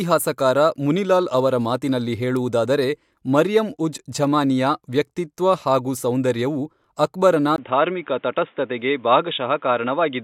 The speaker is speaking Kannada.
ಇತಿಹಾಸಕಾರ ಮುನಿಲಾಲ್ ಅವರ ಮಾತಿನಲ್ಲಿ ಹೇಳುವುದಾದರೆ, ಮರಿಯಮ್ ಉಜ್ ಝಮಾನಿಯ, ವ್ಯಕ್ತಿತ್ವ ಹಾಗು ಸೌಂದರ್ಯವು ಅಕ್ಬರನ ಧಾರ್ಮಿಕ ತಟಸ್ಥತೆಗೆ ಭಾಗಶಃ ಕಾರಣವಾಗಿದ್ದವು.